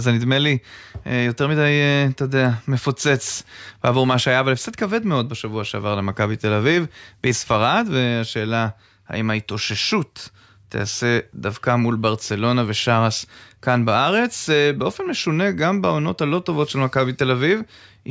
זה נדמה לי אה, יותר מדי, אה, אתה יודע, מפוצץ בעבור מה שהיה, אבל הפסד כבד מאוד בשבוע שעבר למכבי תל אביב, בספרד, והשאלה האם ההתאוששות תעשה דווקא מול ברצלונה ושרס כאן בארץ, אה, באופן משונה גם בעונות הלא טובות של מכבי תל אביב, היא